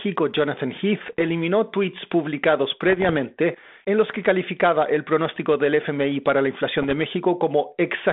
Banjico, Jonathan Heath, eliminó tweets publicados previamente en los que calificaba el pronóstico del FMI para la inflación de México como